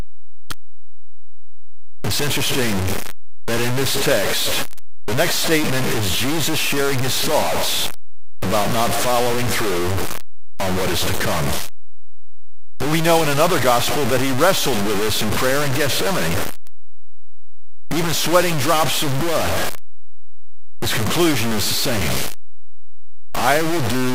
It's interesting that in this text, the next statement is Jesus sharing his thoughts about not following through on what is to come. We know in another gospel that he wrestled with this in prayer in Gethsemane, even sweating drops of blood. His conclusion is the same I will do